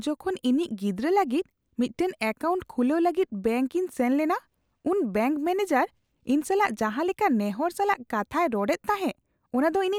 ᱡᱚᱠᱷᱚᱱ ᱤᱧᱤᱡ ᱜᱤᱫᱽᱨᱟᱹ ᱞᱟᱹᱜᱤᱫ ᱢᱤᱫᱴᱟᱝ ᱮᱠᱟᱣᱩᱱᱴ ᱠᱷᱩᱞᱟᱹᱣ ᱞᱟᱹᱜᱤᱫ ᱵᱮᱝᱠ ᱤᱧ ᱥᱮᱱ ᱞᱮᱱᱟ, ᱩᱱ ᱵᱮᱝᱠ ᱢᱮᱹᱱᱮᱡᱟᱨ ᱤᱧ ᱥᱟᱞᱟᱜ ᱡᱟᱦᱟᱸ ᱞᱮᱠᱟ ᱱᱮᱦᱚᱨ ᱥᱟᱞᱟᱜ ᱠᱟᱛᱷᱟᱭ ᱨᱚᱲᱮᱫ ᱛᱟᱦᱮᱸ ᱚᱱᱟ ᱫᱚ ᱤᱧᱤᱧ